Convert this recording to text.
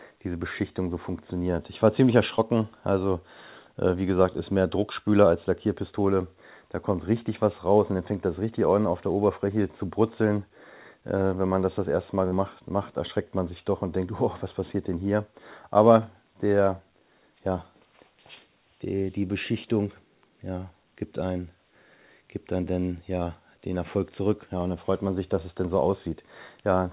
diese Beschichtung so funktioniert. Ich war ziemlich erschrocken. Also, äh, wie gesagt, ist mehr Druckspüler als Lackierpistole. Da kommt richtig was raus und dann fängt das richtig an, auf der Oberfläche zu brutzeln. Äh, wenn man das das erste Mal gemacht macht, erschreckt man sich doch und denkt, oh, was passiert denn hier? Aber der, ja, die, die Beschichtung ja, gibt einen, gibt einen denn, ja, den Erfolg zurück. Ja, und dann freut man sich, dass es denn so aussieht. Ja,